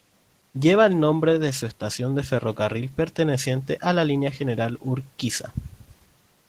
Lleva el nombre de su estación de ferrocarril perteneciente a la línea General Urquiza.